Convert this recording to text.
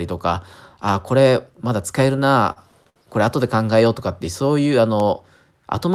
りとかあこれまだ使えるなこれ後で考えようとかってそういうあの後